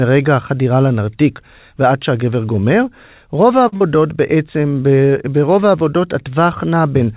מרגע החדירה לנרתיק ועד שהגבר גומר. רוב העבודות בעצם, ברוב העבודות הטווח נע בין